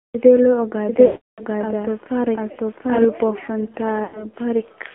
Sidee loo ogaadaa atrophy olivopontocerebellarka?